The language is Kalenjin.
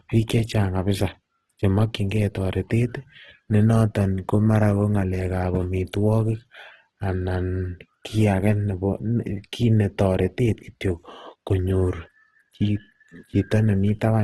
biik chechang kabisa chemokying'e toretet nenoton ko mara ng'alekab amitwokik anan kii akee, kii toretet kityo konyor chito nemii taban